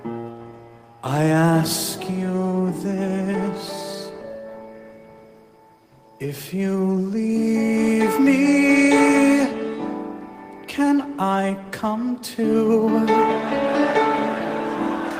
I ask you this. If you leave me, can I come to?